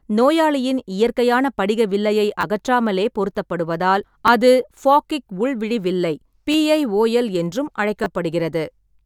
நோயாளியின் இயற்கையான படிக வில்லையை அகற்றாமலே பொருத்தப்படுவதால் அது ஃபாகிக் உள்விழி வில்லை (பிஐஓஎல்) என்றும் அழைக்கப்படுகிறது.